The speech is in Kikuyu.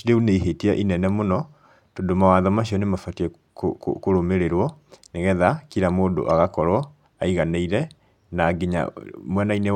nĩ ihĩtia inene mũno, tondũ mawatho macio nĩ mabatie kũrũmĩrĩrwo nĩgetha kira mũndũ agakorwo aiganĩire na nginya mwenainĩ